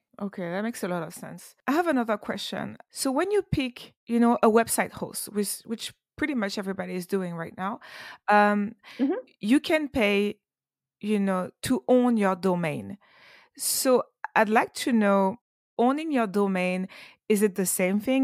Okay, that makes a lot of sense. I have another question. So when you pick, you know, a website host, which which pretty much everybody is doing right now, um, mm-hmm. you can pay, you know, to own your domain. So I'd like to know owning your domain, is it the same thing